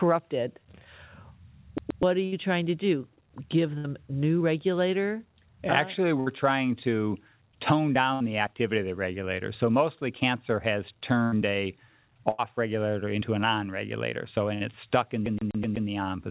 corrupted. What are you trying to do? give them new regulator? Uh, Actually, we're trying to tone down the activity of the regulator. So mostly cancer has turned a off regulator into an on regulator. So, and it's stuck in the on